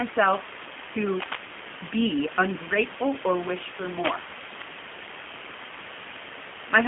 myself to be ungrateful or wish for more. My